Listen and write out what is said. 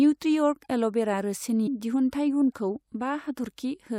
निउत्रिअर्ग एल'भेरा रोसिनि दिहुनथाइ गुनखौ बा हाथरखि हो।